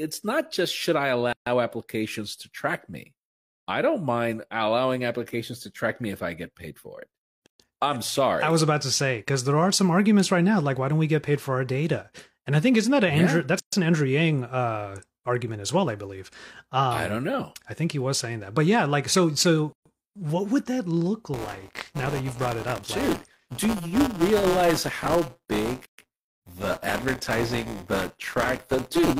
it's not just should I allow applications to track me. I don't mind allowing applications to track me if I get paid for it. I'm sorry. I was about to say because there are some arguments right now, like why don't we get paid for our data? And I think isn't that an Andrew? Yeah. That's an Andrew Yang uh, argument as well, I believe. Um, I don't know. I think he was saying that, but yeah, like so. So what would that look like now that you've brought it up? Dude, like, do you realize how big the advertising, the track, the dude,